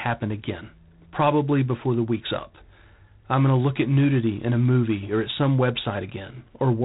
happen again, probably before the week's up. I'm going to look at nudity in a movie or at some website again, or